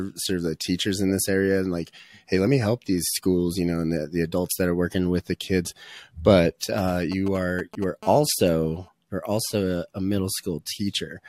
serve the teachers in this area and like hey let me help these schools you know and the, the adults that are working with the kids but uh, you are you are also you're also a, a, middle school teacher